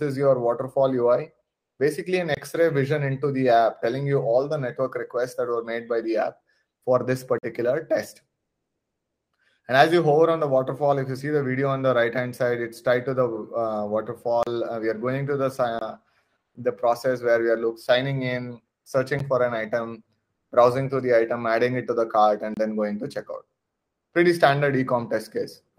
is your waterfall UI. Basically, an X-ray vision into the app, telling you all the network requests that were made by the app for this particular test. And as you hover on the waterfall, if you see the video on the right hand side, it's tied to the uh, waterfall. Uh, we are going to the uh, the process where we are look, signing in, searching for an item, browsing through the item, adding it to the cart, and then going to checkout. Pretty standard ecom test case,